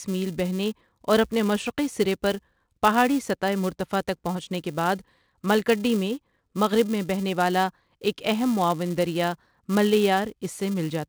میل بہنے اور اپنے مشرقی سرے پر پہاڑی سطح مرتفع تک پہنچنے کے بعد، ملّکڈی میں، مغرب میں بہنے والا ایک اہم معاون دریا ملّیار اس سے مل